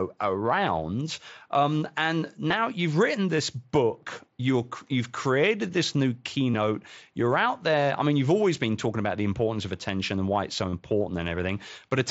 around. Um, and now you've written this book. You're, you've created this new keynote. You're out there. I mean, you've always been talking about the importance of attention and why it's so important and everything. But